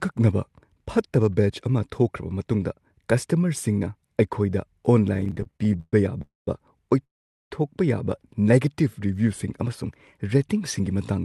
ꯑꯀꯛꯅꯕ ꯐꯠꯇꯕ ꯕꯦꯆ ꯑꯃ ꯊꯣꯛꯈ꯭ꯔꯕ ꯃꯇꯨꯡꯗ ꯀꯁꯇꯃꯔꯁꯤꯡꯅ ꯑꯩꯈꯣꯏꯗ ꯑꯣꯟꯂꯥꯏꯟꯗ ꯄꯤꯕ ꯌꯥꯕ ꯑꯣꯏꯊꯣꯛꯄ ꯌꯥꯕ ꯅꯦꯒꯦꯇꯤꯚ ꯔꯤꯚ꯭ꯌꯨꯁꯤꯡ ꯑꯃꯁꯨꯡ ꯔꯦꯇꯤꯡꯁꯤꯡꯒꯤ ꯃꯇꯥꯡꯗ